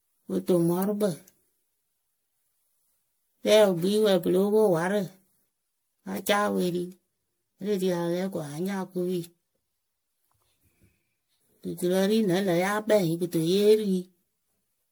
o toŋ mɔɔrʊkpǝ rɛɛ wɨ kpii wɛ pɨ lóo pwo warǝ. a caa wɨ eri wǝ́ e le ri a la lɛ ko wǝǝ a nya okopi duturǝ ɖi lǝŋlǝ yáa kpɛŋ yɨ kɨto yee ri yɨ.